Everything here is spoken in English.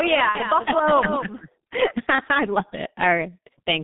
Oh, yeah, the buffalo. I love it. All right. Thanks,